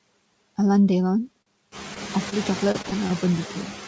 Alain Delon Awfully Chocolate and Urban Decay